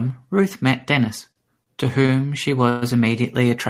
Ruth met Dennis, to whom she was immediately